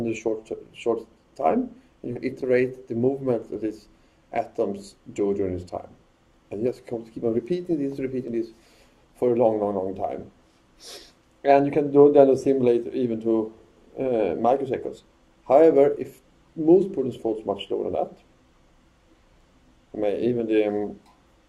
under short short time, and you iterate the movement that these atoms do during this time, and you just keep on repeating this, repeating this for a long, long, long time, and you can do then simulate even to uh, microseconds. However, if most proteins falls much lower than that, I mean, even the um,